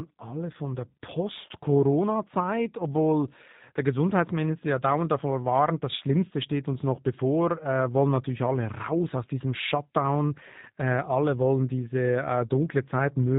alle von der Post-Corona-Zeit, obwohl der Gesundheitsminister ja dauernd davor warnt, das Schlimmste steht uns noch bevor, äh, wollen natürlich alle raus aus diesem Shutdown, äh, alle wollen diese äh, dunkle Zeit